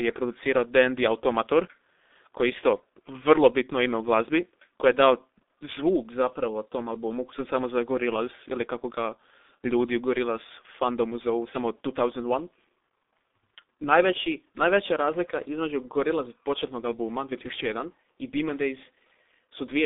je producirao Dandy Automator, koji isto vrlo bitno ime u glazbi, koji je dao zvuk zapravo tom albumu, se samo za Gorillaz ili kako ga ljudi u Gorillaz fandomu zovu, samo 2001. Najveći, najveća razlika između Gorillaz početnog albuma 2001 i Demon Days su dvije